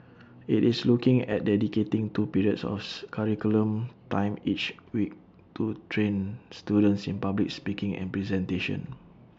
IT is looking at dedicating two periods curriculum time each week to train students in public speaking and presentation